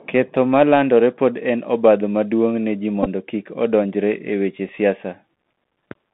Ketho ma landore pod en obadho maduong� ne ji mondo kik odonjre e weche siasa